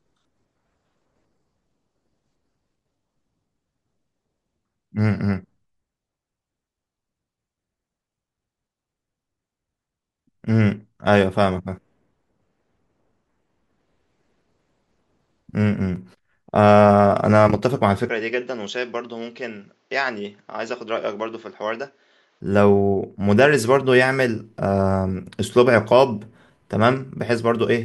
م- م. امم ايوه فاهمك امم امم. آه انا متفق مع الفكره دي جدا وشايف برضو ممكن يعني عايز اخد رايك برضو في الحوار ده لو مدرس برضو يعمل آم، اسلوب عقاب تمام بحيث برضو ايه